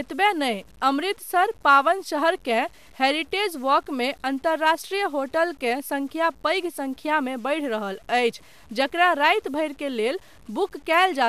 एतबे नहि, अमृतसर, पावन शहरकेँ हेरिटेज वॉकमे अन्तरराष्ट्रीय होटलकेँ संख्या पैघ संख्यामे बढि रहल अछि जकरा राति भरि के लेल बुक कयल जा